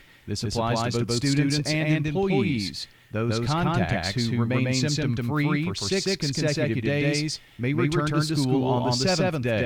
This applies to both students and employees. Those contacts who remain symptom free for six consecutive days may return to school on the seventh